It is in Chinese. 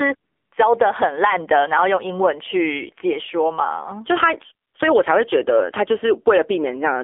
是。教的很烂的，然后用英文去解说嘛，就他，所以我才会觉得他就是为了避免这样的